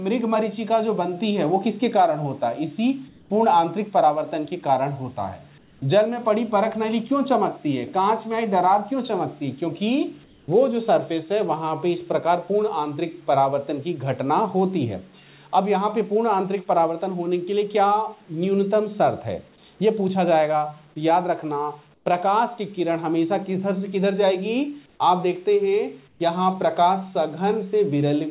मृग मरीचिका जो बनती है वो किसके कारण होता है इसी पूर्ण आंतरिक परावर्तन के कारण होता है जल में पड़ी परख नली क्यों चमकती है कांच में आई दरार क्यों चमकती है क्योंकि वो जो सरफेस है वहाँ पे इस प्रकार पूर्ण आंतरिक परावर्तन की घटना होती है अब यहाँ पे पूर्ण आंतरिक परावर्तन होने के लिए क्या न्यूनतम शर्त है ये पूछा जाएगा तो याद रखना प्रकाश की किरण हमेशा किधर से किधर जाएगी आप देखते हैं यहाँ प्रकाश सघन से विरल